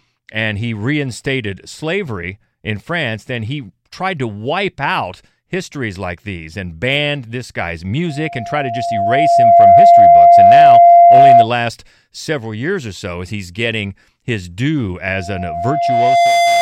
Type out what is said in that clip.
and he reinstated slavery in France, then he tried to wipe out histories like these and banned this guy's music and try to just erase him from history books. And now, only in the last several years or so, is he's getting his due as a virtuoso